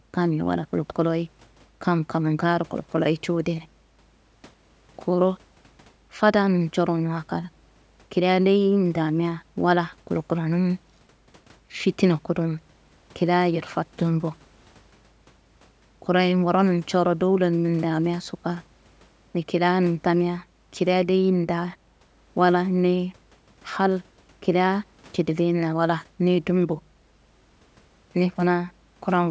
Kammi wala kulokuloyi kam kamangaro kulokuloyi cuwudin. Kuru fadan coronwa kal, kilia leyiyin damia wala kulokulonum fitina kudum kilia yirfatumbu. Kure nguronum coro dowulanumin damiaso baa, ni kilianum tamia kilia leyiyin daa wala niyi hal kilia cidilinna wala niyi dumbu, ni kuna kura